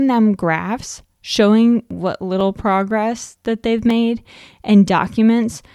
them graphs showing what little progress that they've made, and documents